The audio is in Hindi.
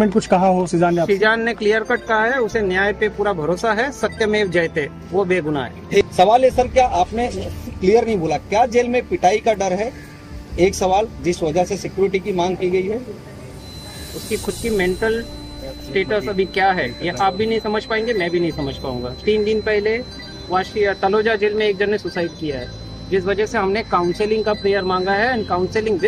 कुछ कहा हो सीजान ने सीजान ने क्लियर कट कहा है उसे न्याय पे पूरा भरोसा है सत्यमेव जयते वो बेगुना है सवाल है सर क्या आपने क्लियर नहीं बोला क्या जेल में पिटाई का डर है एक सवाल जिस वजह से सिक्योरिटी की मांग की गई है उसकी खुद की मेंटल स्टेटस अभी क्या है ये आप भी नहीं समझ पाएंगे मैं भी नहीं समझ पाऊंगा तीन दिन पहले वाशी तलोजा जेल में एक जन ने सुसाइड किया है जिस वजह से हमने काउंसलिंग का प्रेयर मांगा है एंड काउंसलिंग विद